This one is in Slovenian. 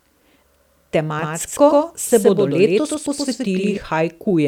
Tematsko se bodo letos posvetili haikujem.